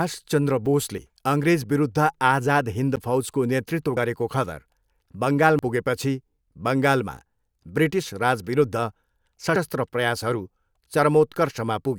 चन्द्र बोसले अङ्ग्रेजविरुद्ध आजाद हिन्द फौजको नेतृत्व गरेको खबर बङ्गालमा पुगेपछि बङ्गालमा ब्रिटिस राजविरुद्ध सशस्त्र प्रयासहरू चरमोत्कर्षमा पुग्यो।